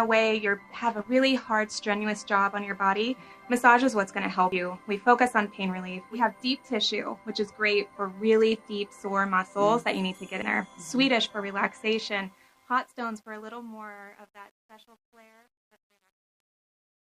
away, you have a really hard, strenuous job on your body, massage is what's going to help you. We focus on pain relief. We have deep tissue, which is great for really deep sore muscles mm -hmm. that you need to get there. Swedish for relaxation relaxation. Hot stones for a little more of that special flair, but relaxation at the same time. So we,